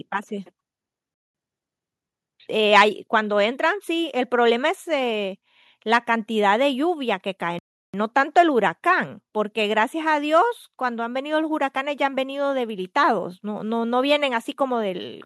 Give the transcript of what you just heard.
pase. eh, hay- cuando entran, sí, el problema es eh, la cantidad de lluvia que cae, no tanto el huracán, porque gracias a Dios, cuando han venido los huracanes ya han venido debilitados, no, no, no vienen así como del,